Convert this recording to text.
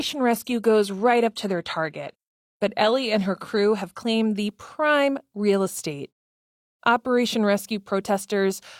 Rescue goes right up to their target, but Ellie and her crew have claimed the prime real estate Operation Rescue protesters